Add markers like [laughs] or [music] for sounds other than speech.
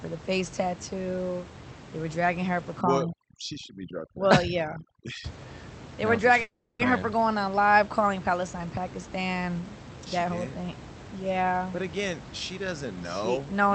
for the face tattoo, they were dragging her for calling. Well, she should be dragged for that. Well, yeah, [laughs] they were dragging her for going on live, calling Palestine Pakistan, that she whole did? thing. Yeah. But again, she doesn't know. She, no, no,